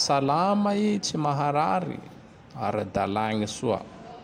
salama i tsy maharary! Ara-dalaigne soa.